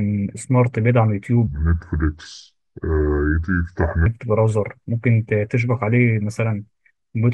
كان سمارت بيدعم يوتيوب نتفليكس آه يت- يفتح نت براوزر ممكن ت- تشبك عليه مثلا كمبيوتر